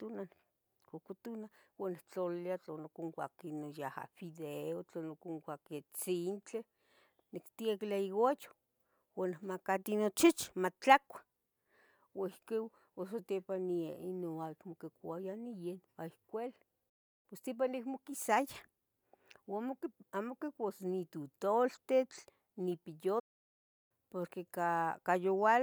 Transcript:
cocotona, uan nictlalilia tla onoconcuahqui video tlana onoconcuahqui itzintli nictelaiuayoh uan imacati nochichi matlacua ua ihqui ua satepa inonualmocuipa uan yaniu ihcuel ocsipa nimoquisaya amo amo quicuas tututltitl ni piyuto porque ca youale